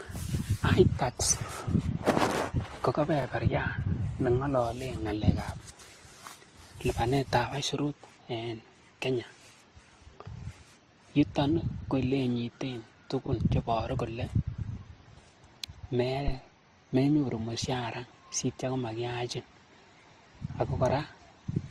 Itax ko kebeberyan ne ng'ololen lipanet ab aisurut en Kenya. Yuton ko ele inyiten tugun che iboru kole menyoru mushara sityo komakiyachin ago kora